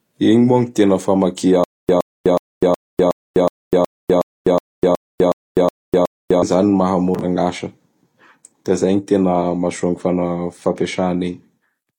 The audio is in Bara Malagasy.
Igny moa gn tena famakia izany mahamora gn asa; da izay gny tena mahasoa gny fampiasa anigny.